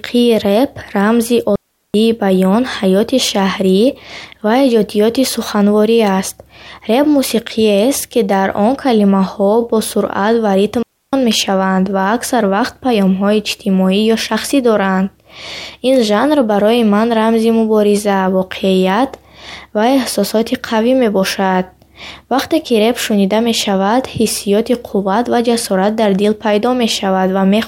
рэп рамзи озодии баён, ҳаёти шаҳрӣ ва эҷодиёти суханворӣ аст. Рэп мусиқиест, ки дар он калимаҳо бо суръат ва ритм баён мешаванд, ва аксар вақт паёмҳои иҷтимоӣ ё шахсӣ доранд. Ин жанр барои ман рамзи мубориза, воқеият ва эҳсосоти қавӣ мебошад. Вақте ки рэп шунида мешавад, ҳиссиёти қувват ва ҷасорат дар дил пайдо мешавад ва